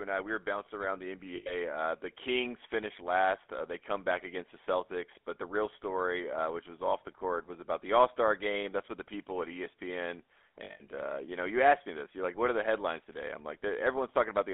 and I, we were bouncing around the NBA. Uh, the Kings finished last. Uh, they come back against the Celtics. But the real story, uh, which was off the court, was about the All Star game. That's what the people at ESPN and, uh, you know, you asked me this. You're like, what are the headlines today? I'm like, everyone's talking about the